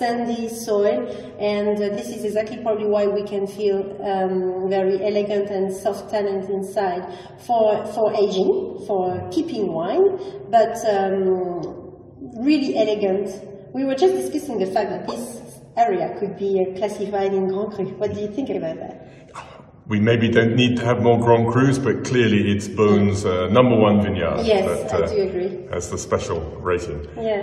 sandy soil, and uh, this is exactly probably why we can feel um, very elegant and soft tannins inside for, for aging, for keeping wine, but um, really elegant. We were just discussing the fact that this area could be uh, classified in Grand Cru. What do you think about that? we maybe don't need to have more Grand Crus, but clearly it's Beaune's uh, number one vineyard. Yes, that, uh, I do uh, agree. As the special rating. Yeah,